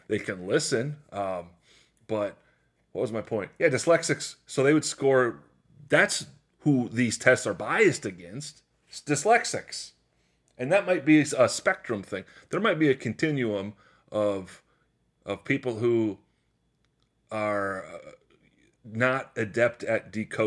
They can listen, um, but what was my point? Yeah, dyslexics. So they would score. That's who these tests are biased against. It's dyslexics, and that might be a spectrum thing. There might be a continuum of of people who are uh, not adept at decoding,